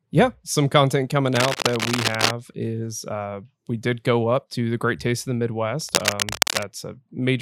Yeah, some content coming out that we have is uh, we did go up to the Great Taste of the Midwest. Um, that's a major